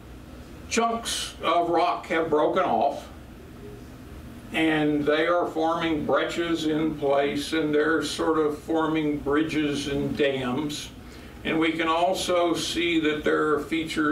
chunks of rock have broken off, and they are forming breccias in place and they're sort of forming bridges and dams. And we can also see that there are features